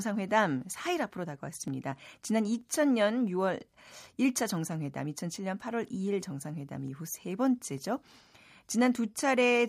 정상회담 4일 앞으로 다가왔습니다. 지난 2000년 6월 1차 정상회담, 2007년 8월 2일 정상회담 이후 세 번째죠. 지난 두 차례